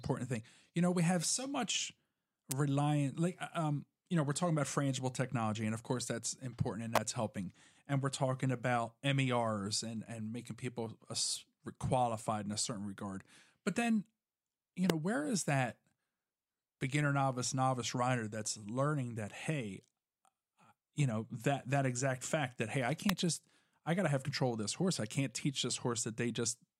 important thing. You know, we have so much reliant, like, uh, um, you know, we're talking about frangible technology, and of course that's important and that's helping. And we're talking about MERs and and making people qualified in a certain regard. But then, you know, where is that beginner, novice, novice rider that's learning that? Hey, you know that that exact fact that hey, I can't just I got to have control of this horse. I can't teach this horse that they just